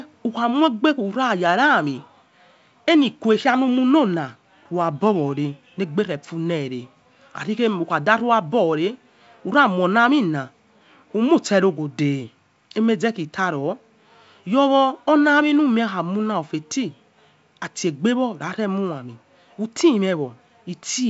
ukha khnegbe ura yaramin enikhykha hikhulona riabowo re nigbe refune reyi khair kheme ukha da ruagbo ora orakhua a' ami hai ukhuse oghodel emeize khitaro yowo olyriamin lumie kha khula of a thing a tregbe wo wa re khua a' amin uteeyewo utse